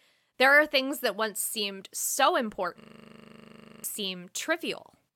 there are things that once seemed so important seem trivial.